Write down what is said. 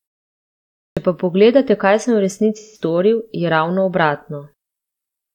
Če pa pogledate, kaj sem v resnici storil, je ravno obratno.